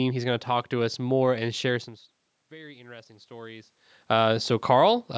he's going to talk to us more and share some very interesting stories. Uh, so, Carl,